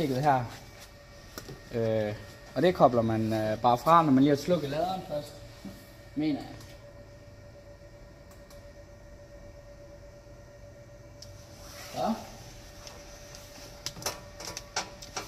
her. Øh, og det kobler man øh, bare fra, når man lige har slukket laderen først, mener jeg. Ja.